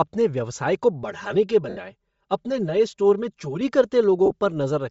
अपने व्यवसाय को बढ़ाने के बजाय अपने नए स्टोर में चोरी करते लोगों पर नजर